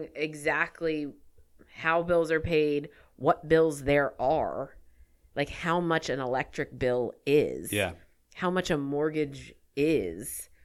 exactly how bills are paid, what bills there are, like how much an electric bill is. Yeah. How much a mortgage is.